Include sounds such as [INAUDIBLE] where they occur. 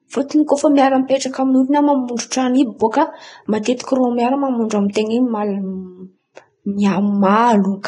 Fotony koa fa miara-mipetraka amin’olo na mamôndro io bôka, matetiky [HESITATION] irô miara-mamôndro amin-ten̈a mimalo mimalo